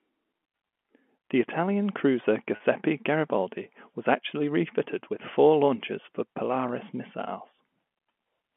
The Italian cruiser "Giuseppe Garibaldi" was actually refitted with four launchers for Polaris missiles.